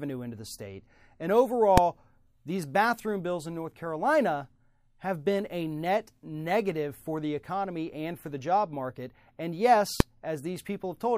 revenue into the state. And overall, these bathroom bills in North Carolina have been a net negative for the economy and for the job market. And yes, as these people have told